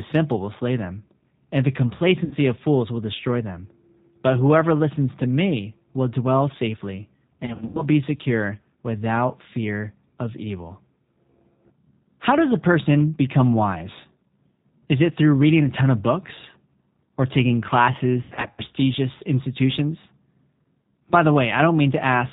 simple will slay them, and the complacency of fools will destroy them. But whoever listens to me will dwell safely and will be secure without fear of evil. How does a person become wise? Is it through reading a ton of books or taking classes at prestigious institutions? By the way, I don't mean to ask,